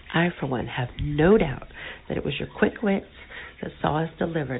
I for one have no doubt that it was your quick wits that saw us delivered